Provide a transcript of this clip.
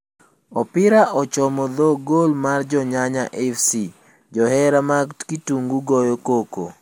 Opira ochomo dho gol mar jo nyanya fc ,jo hera mag kitungu goyo koko.